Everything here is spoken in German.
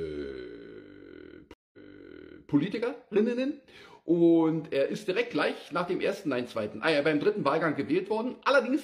äh, Politikerinnen und er ist direkt gleich nach dem ersten, nein, zweiten, ah ja, beim dritten Wahlgang gewählt worden. Allerdings,